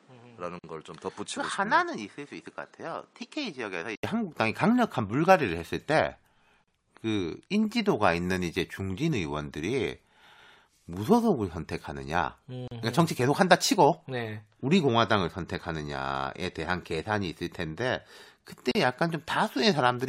음. 걸좀 덧붙이고 그 싶습니다. 하나는 있을 수 있을 것 같아요. TK 지역에서 이제 한국당이 강력한 물갈이를 했을 때 그 인지도가 있는 이제 중진 의원들이 무소속을 선택하느냐, 음. 그러니까 정치 계속 한다 치고 네. 우리 공화당을 선택하느냐에 대한 계산이 있을 텐데 그때 약간 좀 다수의 사람들이